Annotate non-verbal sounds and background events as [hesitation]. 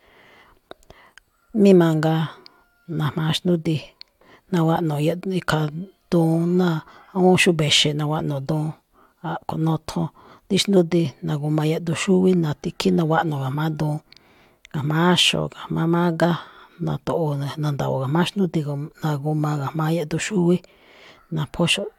[noise] [hesitation] mí mangaa, [noise] najmaa xndúdiin, nawaꞌno̱ yaꞌ-ikhaa [noise] duun náa awúun xúba̱ exe̱ nawaꞌno̱ duun, a̱ꞌkho̱ nothon dí xndúdiin, na̱gu̱ma yaꞌduun xúwí, [noise] nati khín nawaꞌno̱ ga̱jma̱á duun, ga̱jma̱á áxo̱ ga̱jma̱á mágá, na̱to̱ꞌo̱o̱ ne̱, na̱nda̱wo̱o̱ꞌ na̱ ga̱jma̱á xndúdiin nag- g [hesitation] a ga̱jma̱á yaꞌduun xúwí, [noise] naphóxo̱ꞌ.